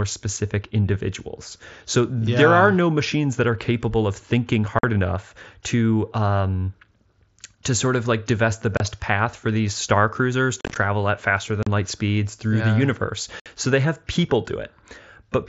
specific individuals. So yeah. there are no machines that are capable of thinking hard enough to um, to sort of like divest the best path for these star cruisers to travel at faster than light speeds through yeah. the universe. So they have people do it. But